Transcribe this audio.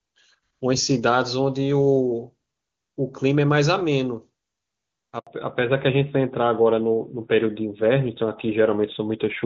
umas cidades onde o, o clima é mais ameno. Ape- Apesar que a gente vai entrar agora no, no período de inverno, então aqui geralmente são muitas